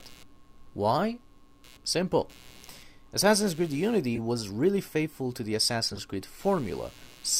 Why? Simple. Assassin's Creed Unity was really faithful to the Assassin's Creed formula